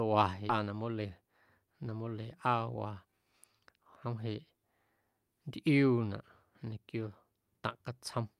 nntua jeꞌ nntsꞌaanaꞌ mole na moleꞌaawaa jom jeꞌ nntꞌiuunaꞌ ñequio taⁿꞌ catsjom